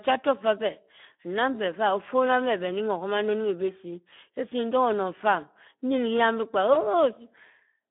ochatok ffabeh nnangbeh iffa ofona meh ohomana oninghi beh osii. Hesii ntogho onon fam nyinihiyan bikpa oh